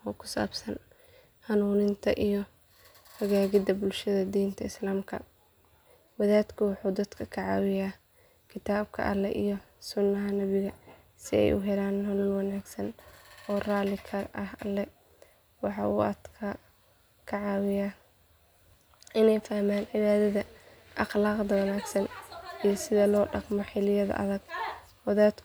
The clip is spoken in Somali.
oo ku saabsan hanuuninta iyo hagidda bulshada diinta islaamka. Wadaadku wuxuu dadka ku wacdiyeyaa kitaabka alle iyo sunnaha nabiga si ay u helaan nolol wanaagsan oo raali ka ah alle. Waxa uu dadka ka caawiyaa inay fahmaan cibaadada, akhlaaqda wanaagsan iyo sida loo dhaqmo xilliyada adag. Wadaadku